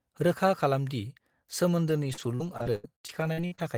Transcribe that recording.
रोखा खालाम दि सोमोन्दोनि सुलुं आरो थिखानायनि